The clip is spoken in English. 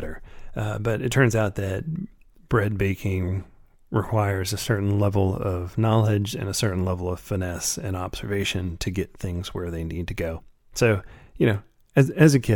Uh, but it turns out that bread baking requires a certain level of knowledge and a certain level of finesse and observation to get things where they need to go. So, you know, as as a kid